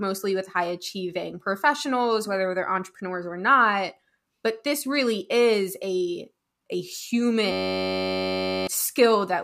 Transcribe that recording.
mostly with high achieving professionals, whether they're entrepreneurs or not. But this really is a a human skill that